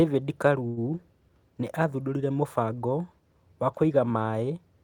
David Kalu nĩ athundũrire mũbango wa kũiga maĩ